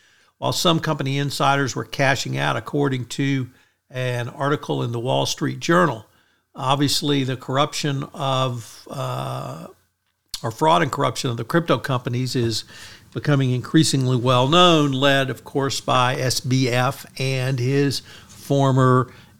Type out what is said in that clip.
while some company insiders were cashing out, according to an article in the Wall Street Journal. Obviously, the corruption of uh, or fraud and corruption of the crypto companies is becoming increasingly well known, led, of course, by SBF and his former